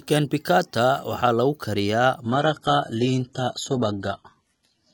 Chicken piccata waxaa lagu kariyaa maraqa liinta-subagga.